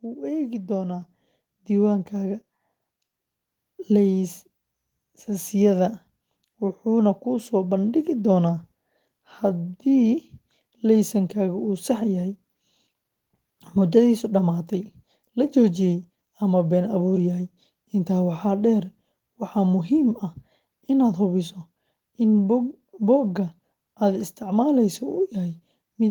u eegi doonaa diiwaanka laysasyada, wuxuuna kuu soo bandhigi doonaa haddii laysankaagu uu sax yahay, muddadiisu dhammaatay, la joojiyay, ama been abuur yahay. Intaa waxaa dheer, waxaa muhiim ah inaad hubiso in bogga aad isticmaalayso uu yahay mid